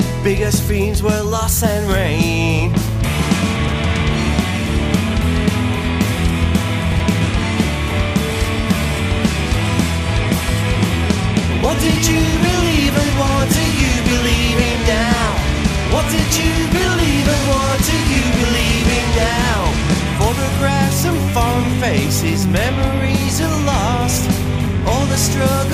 Biggest fiends were loss and rain. What did you believe and what do you believe in now? faces, memories are lost. All the struggles,